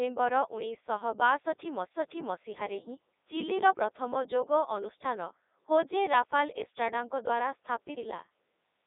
November ଉଣେଇଶଶହ ବାଷଠୀ ମସିହା ରେ ହିଁ, ଚିଲିର ପ୍ରଥମ ଯୋଗ ଅନୁଷ୍ଠାନ ହୋଜେ ରାଫାଲ୍ ଏଷ୍ଟ୍ରାଡାଙ୍କ ଦ୍ୱାରା ସ୍ଥାପିତ ହୋଇଥିଲା ।